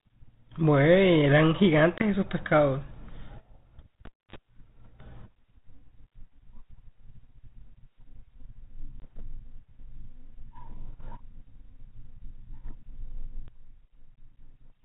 güey, eran gigantes esos pescados.